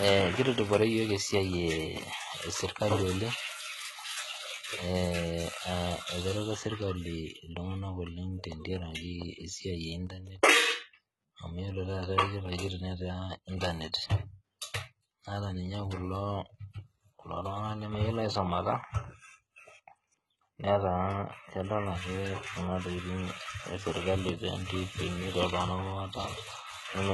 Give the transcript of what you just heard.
Kitudupore yook esiaai esirkali oleng eichorita sirkali ltunganak esiai e internet amu ore taa pooki toki nmetaa internet ta ninye kulo tunganak lemeyiolo aisumata netaa keton ake kuna tokitin esirkali te ntiipini too ltunganak kumok